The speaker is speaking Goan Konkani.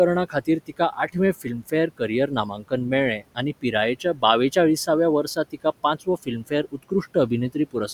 खातीर तिका आठवें फिल्मफेअर करिअर नामांकन मेळ्ळें आनी पिरायेच्या बावेचाळीसव्या वर्सा तिका पांचवो फिल्मफेअर उत्कृश्ट अभिनेत्री पुरस्कार